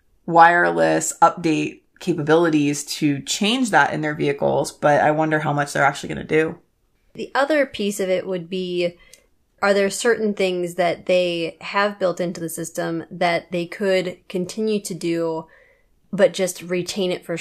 wireless update capabilities to change that in their vehicles, but I wonder how much they're actually going to do. The other piece of it would be are there certain things that they have built into the system that they could continue to do but just retain it for